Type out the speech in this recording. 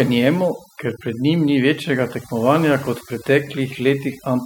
njemu, ker pred njim ni večjega tekmovanja kot v preteklih letih,